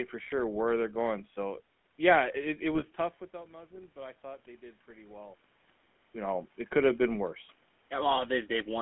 for sure where they're going. So, yeah, it, it was tough without Muzzin, but I thought they did pretty well. You know, it could have been worse. Well, they've, they've won